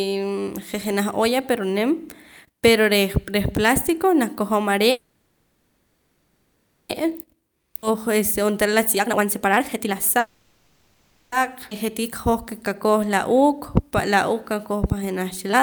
je' jenaj olla pero nim pero reh reh plástico nakojom are' nakoj este onteera la tziyaq nab'an separar je'tii' la saq je'tii hoj ke qakoj la uuq pan la uuq qakoj pan jenaj cha lado